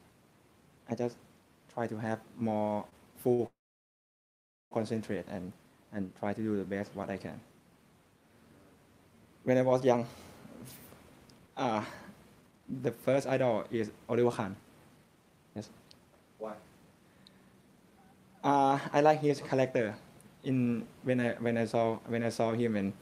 I just try to have more full concentrate and, and try to do the best what I can. When I was young, uh, the first idol is Oliver Kahn. Yes. Why? Uh, I like his character. In when I when I saw when I saw him and